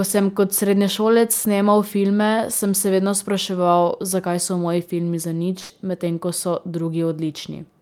Ko sem kot srednješolec snemal filme, sem se vedno spraševal, zakaj so moji filmi zanič, medtem ko so drugi odlični.